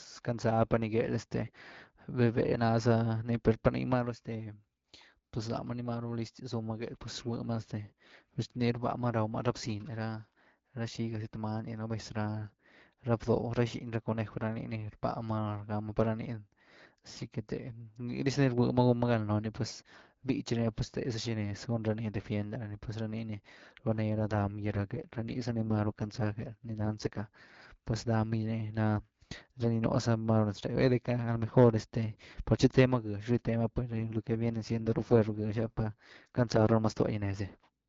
candza-pa’ny gehel, este véh- véh ná za ni, per par niimáru este, pues lám ni maru listyas zúma gehel, pues este rgwy ma este, nii rbá ma raw ma ra bziny ra – ra xigázy tu many nú vez ra. Ra bdoo, rá xiny conejw ra nii ni rbáh ma raw’ma per rá nii ni asy que te’, nii dis ni rgwëe ma gun ma gán loon, pues bítxy niah pues tegha za xi xnez gun rani defiend lára ni pues ra nii ni rbáa néh ra dáham gy gehel, rá ni iza ni máru clandzaa gehel, nii nan zacka pues daham gy ni nii na, ra ni núhza máru nez ré bayde maru mejor este par chywteema gëx chywteema, pues rëny ruh que viene siendo ruh fuer loo gëx ah, per kändzaa ruma ztogy nez gy.